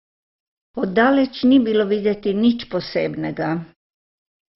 Od daleč ni bilo videti nič posebnega.